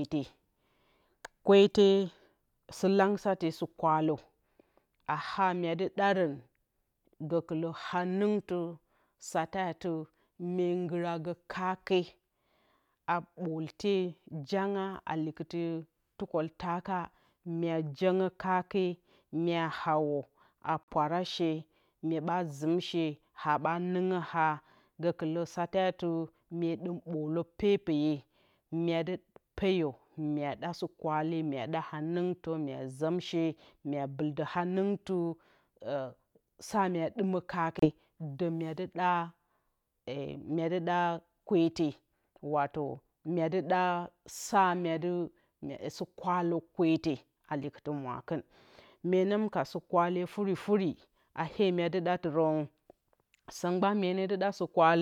kwete. kwete sɨlangsɨti sɨkwalǝ a haa myedɨ ɗarǝn dǝ gǝlu hanɨngtɨ sate dɨ mye nguragǝ kake a ɓoolte janga a lɨkɨtɨ tukǝltaka mye jǝngǝ kake mye hauwǝ a pwarashe myeɓa sɨmshe haaɓa nɨngǝ ha gǝkɨlǝ satetɨ mye ɗɨm ɓoolǝ pepeye myedɨ peyǝ myeɗa sɨkwale myeɗa hanɨngtǝ myejikshe mye bɨldǝ hanɨngtɨ sa mye ɗimǝ kake dǝ myedɨ ɗa kwete watǝ myedɨ ɗa saasɨkwalǝ kwete likɨtɨ mwakɨn menǝm ka sɨkwale furfuri a hee myedǝ ɗatɨrǝn simbwan myenǝ deka sɨkwale